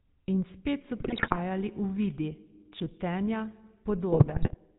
In spet so prihajali uvidi, čutenja, podobe.